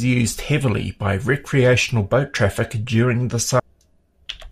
used heavily by recreational boat traffic during the summer.